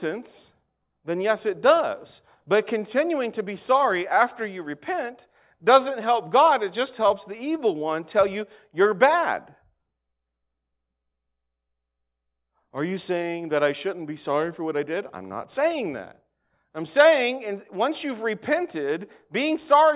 then yes, it does. But continuing to be sorry after you repent doesn't help God, it just helps the evil one tell you you're bad. Are you saying that I shouldn't be sorry for what I did? I'm not saying that. I'm saying, and once you've repented, being sorry